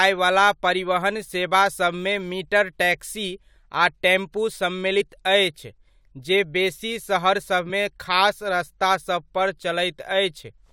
जायवला परिवहन सेवासभमे मीटर टैक्सी आ टेम्पू सम्मिलित अछि, जे बेसी सहरसभमे खास रस्तासभ पर चलैत अछि।